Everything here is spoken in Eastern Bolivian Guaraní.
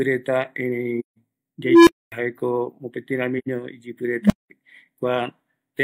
iyɨpɨreta, viKIngo reta, kua